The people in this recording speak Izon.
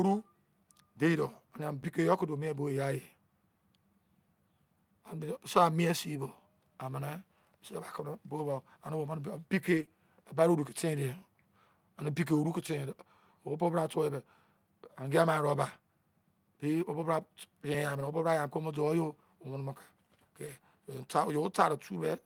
oru ge go miyo do wiye. Mise bra mien si bo amene te da, pike abade oru ke ten ne ye an pike oru ke ten ne abade oru ke ten ne pike oruke ten ne, anga maru ba, ye tera tu me